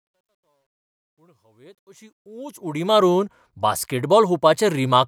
फूट आसा तो. पूण हवेंत अशी उंच उडी मारून बास्केटबॉल हुपाच्या रिमाकच